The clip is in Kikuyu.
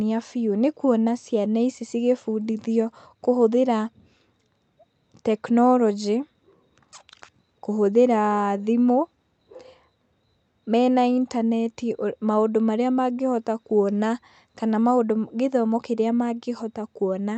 biũ, nĩ kuona ciana ici cigĩbundithio kũhũthĩra tekinoronjĩ, kũhũthĩra thimũ, mena intaneti, maũndũ marĩa mangĩhota kuona kana maũndũ gĩthomo kĩrĩa mangĩhota kuona